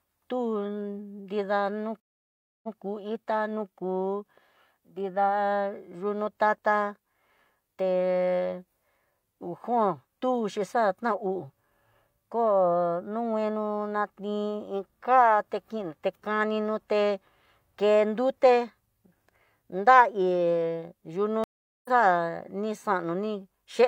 tu nridano, ku itá no kú nrida yunó tata té ukon tú xhixa ta hú koo no ngueno na tin inkaté kin ti kani noté, ken nrute na'í yu nunoxa ni xan no hí